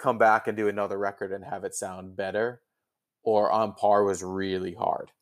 come back and do another record and have it sound better or on par was really hard.